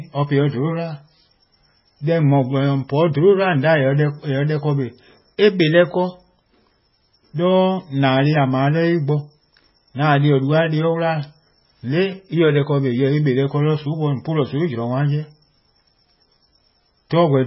or po-ih 'o :zolo' 'dlu. Deh :mor :gwlor-nyor :on po-a 'o :zolo' 'dlu :on 'da :eh se-a deh keh kpa, eh deh ken 'do :nena: deh+ :a 'ble-a 'do en bo. :mor :on taa dih du :mor dih 'wla-dih :yee' :on 'de en se deh ken kpa, en kpa deh ken 'do :soon' bo :on 'puh dih :soon' 'weh 'do 'we-eh :dao' bo. :mor glu gor